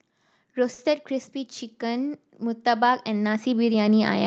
Roasted Crispy Spring Chicken murtabak and Nasi Briyani ayam